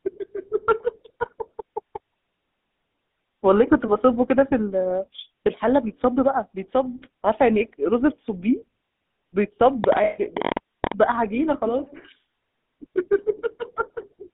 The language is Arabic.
والله كنت بصبه كده في ال- في الحله بيتصب بقى بيتصب عارفه يعني ايه رز بتصبيه بيتصب قاعد ب- بقى عجينه خلاص